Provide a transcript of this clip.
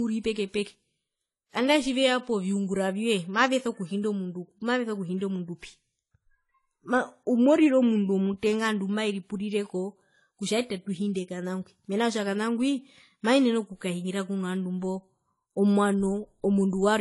uriri peke peke andae tjiveya poviungura vyoye maveso kuhinda omundu maveso kuhinda omundu pi omundu mo morire omundu omutenga ovandu kumaveripurireko kutja eta tuhinde kanangwi mena rokutja kana ngwi maenene okukahingira kuno vandu mbo omwano omundu